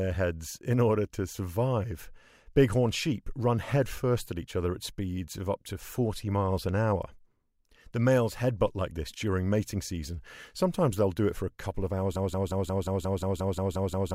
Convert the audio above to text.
their heads in order to survive. Bighorn sheep run headfirst at each other at speeds of up to 40 miles an hour. The males headbutt like this during mating season. Sometimes they'll do it for a couple of hours